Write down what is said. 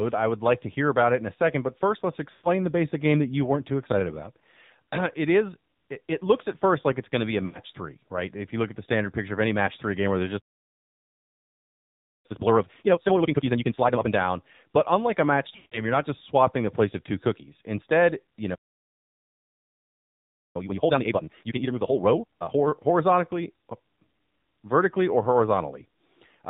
I would like to hear about it in a second, but first let's explain the basic game that you weren't too excited about. it is it looks at first like it's going to be a match three, right? If you look at the standard picture of any match three game where there's just this blur of, you know, similar looking cookies and you can slide them up and down. But unlike a match three not just swapping the place of two cookies. Instead, you know, you, when you hold down the A button, you can either move the whole row uh, hor- horizontally, uh, vertically, or horizontally